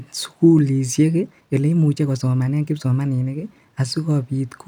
sukulishek eleimuche kosomanen kipsomaninik asikobit